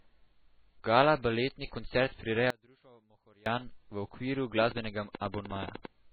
Gala baletni koncert prireja Mohorjan v okviru glasbenega abonmaja.